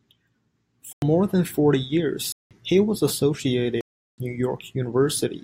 For more than forty years, he was associated New York University.